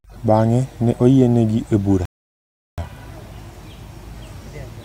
Bang’e, ne oyienegi e bura.